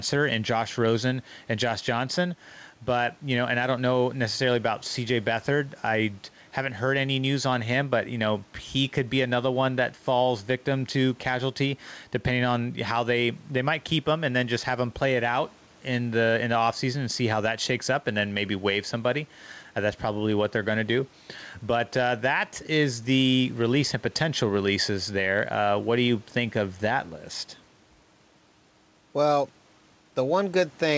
answer and Josh Rosen and Josh Johnson. But, you know, and I don't know necessarily about CJ Beathard. I haven't heard any news on him, but, you know, he could be another one that falls victim to casualty, depending on how they, they might keep him and then just have him play it out in the in the off season and see how that shakes up, and then maybe waive somebody. Uh, that's probably what they're going to do. But uh, that is the release and potential releases there. Uh, what do you think of that list? Well, the one good